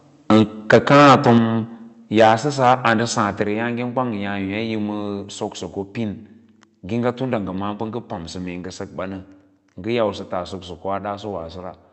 ka kaa a tom yaa saba andasaatara ya age yaàyo gwang ya yima sokso ko pin ngiiga tir da nga maa bə pamsə meenga sa ban nə nga yausa taa soksok a daasoovaaso ra